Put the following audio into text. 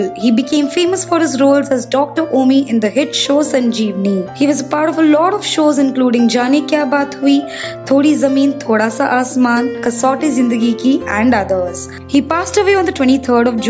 He became famous for his roles as Dr. Omi in the hit show Sanjivani. He was a part of a lot of shows including Jaane Kya Baat Hui, Thodi Zameen Thoda Sa Aasman, Kasauti Zindagi Ki and others. He passed away on the 23rd of